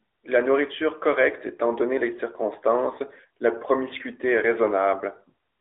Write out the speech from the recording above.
La nourriture correcte étant donné les circonstances, la promiscuité raisonnable.